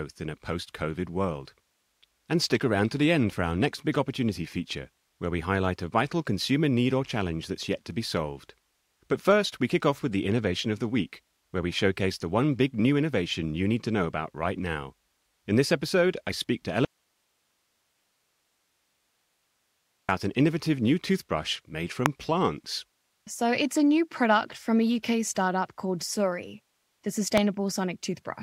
growth in a post COVID world. And stick around to the end for our next big opportunity feature, where we highlight a vital consumer need or challenge that's yet to be solved. But first, we kick off with the innovation of the week, where we showcase the one big new innovation you need to know about right now. In this episode, I speak to Ella about an innovative new toothbrush made from plants. So it's a new product from a UK startup called Suri, the sustainable sonic toothbrush.